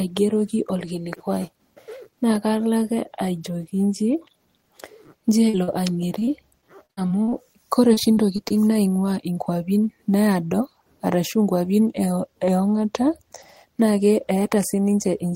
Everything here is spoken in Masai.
aigeroki olkilikwai, naa kalo ake ajoki inji nchoo elo ang'iri amu ore oshi intokitin naing'waa inkwapin naado arashu inkwapin e ong'ata, naa keata sininye